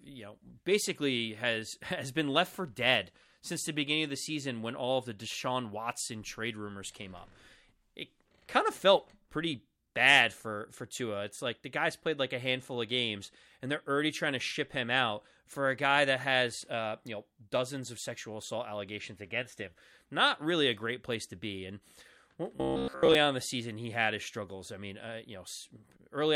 you know basically has has been left for dead since the beginning of the season when all of the Deshaun Watson trade rumors came up. It kind of felt pretty bad for for Tua. It's like the guy's played like a handful of games, and they're already trying to ship him out for a guy that has uh, you know dozens of sexual assault allegations against him. Not really a great place to be. And w- when you look early on in the season, he had his struggles. I mean, uh, you know, early